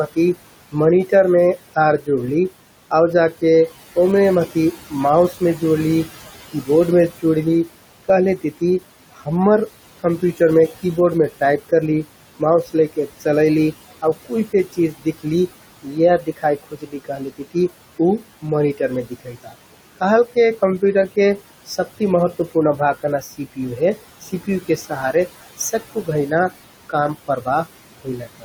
महति मनिटरमे तार जुडलि आउ जाके ओम्‍ने महति माउसमे जुडलि, किबोर्डमे जुडलि कहलेतिति हम्मर कम्प्युटरमे किबोर्डमे टाइप करलि, माउस लैके चलैलि आउ कुइ फे चिज दिख्लि या दिखाइ खुज्लि कहलेतिति उ मनिटरमे दिखैता । कहलके कम्प्युटरके सबति महत्वपुर्ण भाग कहना सिपियु हे । सिपियुके सहारे सक्कु घैंना काम प्रबाह हुइना